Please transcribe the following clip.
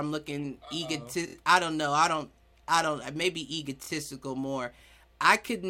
I'm looking egotist. I don't know. I don't. I don't maybe egotistical more. I could